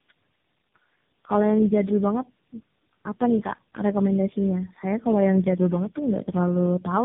Kalau yang jadul banget Apa nih Kak rekomendasinya? Saya kalau yang jadul banget tuh nggak terlalu tahu